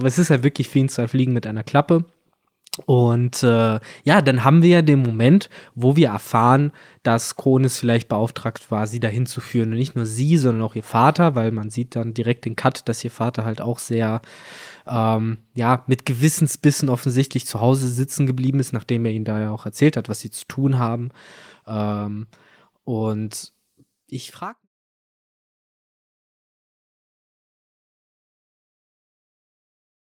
es ist halt wirklich viel zu erfliegen mit einer Klappe. Und äh, ja, dann haben wir ja den Moment, wo wir erfahren, dass Kronis vielleicht beauftragt war, sie dahin zu führen. Und nicht nur sie, sondern auch ihr Vater, weil man sieht dann direkt den Cut, dass ihr Vater halt auch sehr, ähm, ja, mit Gewissensbissen offensichtlich zu Hause sitzen geblieben ist, nachdem er ihnen da ja auch erzählt hat, was sie zu tun haben. Ähm, und ich frage mich da halt, was genau war Teil dieses Auftrags und wo hat er halt angefangen? Wenn wir halt davon